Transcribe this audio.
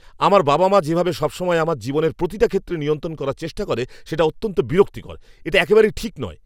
আমার বাবা মা যেভাবে সবসময় আমার জীবনের প্রতিটা ক্ষেত্রে নিয়ন্ত্রণ করার চেষ্টা করে, সেটা অত্যন্ত বিরক্তিকর। এটা একেবারেই ঠিক নয়।